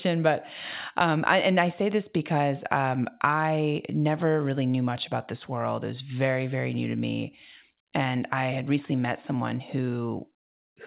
but um, I, and I say this because um, I never really knew much about this world. It was very, very new to me, and I had recently met someone who